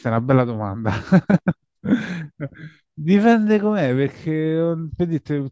è una bella domanda. Dipende com'è, perché oh, per dirti,